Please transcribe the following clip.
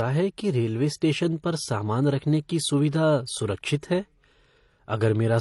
है कि railway station पर सामान रखने की सुविधा सुरक्षित है? अगर मेरा